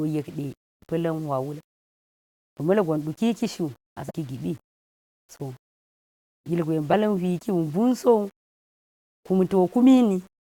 mil ji pa̱la̱n hwa wul ba̱ ma̱lgon ɗukikii shu asa̱ njekkii giɓi so. Ilgwe mbala̱n hwikii wu mbun sowu, kum ti wo kumini